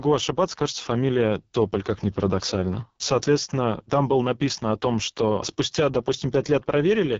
ошибаться, кажется, фамилия Тополь, как ни парадоксально. Соответственно, там было написано о том, что спустя, допустим, пять лет проверили,